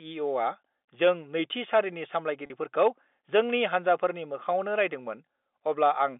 सी.इ.अ'.आ जों नैथि सारिनि साम्लायगिरिफोरखौ जोंनि हान्जाफोरनि मोखाङावनो रायदोंमोन, अब्ला आं